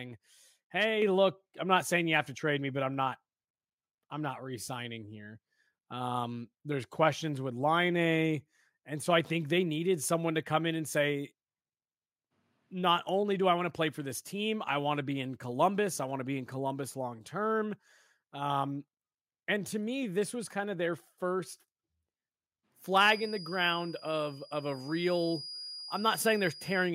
Hey, look, I'm not saying you have to trade me, but I'm not I'm not re-signing here. Um, there's questions with Laine. And so I think they needed someone to come in and say, not only do I want to play for this team, I want to be in Columbus. I want to be in Columbus long term. Um, and to me, this was kind of their first flag in the ground of of a real I'm not saying they're tearing